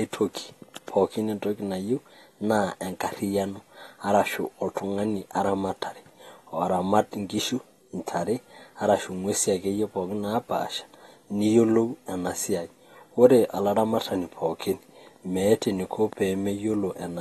aitoki. pookin entoki nayieu naa enkariyano arashu oramat nkishu, ntare, arashu ngwesi akeyie pookin naapasha niyiolou ena siai ,ore olaramatani pookin meeta eneiko pemeyiolo